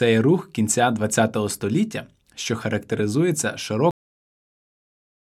цей рух кінця ХХ століття що характеризується широким